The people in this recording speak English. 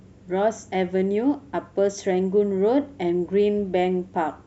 Ross Avenue Upper Serangoon Road and Greenbank Park